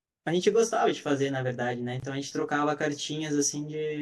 a gente gostava de fazer, na verdade, né? Então a gente trocava cartinhas assim de,